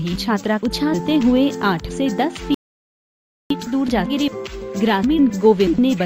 रही छात्रा उछालते हुए आठ से दस फीट दूर जा गिरी ग्रामीण गोविंद ने